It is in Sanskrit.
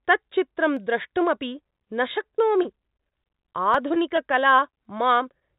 तत् चित्रं द्रष्टुम् अपि न शक्नोमि; आधुनिककला मां